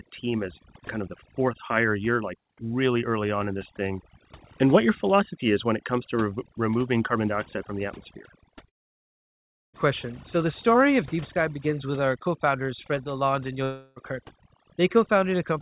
the team as kind of the fourth hire. You're like really early on in this thing, and what your philosophy is when it comes to re- removing carbon dioxide from the atmosphere. question. So the story of Deep Sky begins with our co-founders Fred Lalonde and Joost Ouwerkerk. They co-founded a company